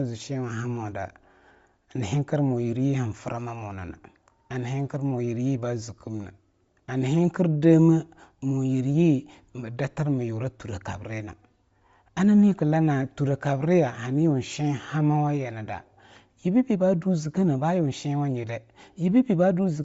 zii shenum hamoda nii henkir muyiryi han frama munana hani henkir muyir yii ba zikkimne hani henkir demeh mu yiryii mi datir miyura thurekabrina aa nani kii laana thure kabriya hani yun shen hamawa yina aa yibebi ba du zikkeneh ba ung shenwanyi dai yibebi ba doh